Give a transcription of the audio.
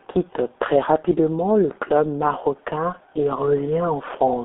quitte très rapidement le club marocain et revient en France.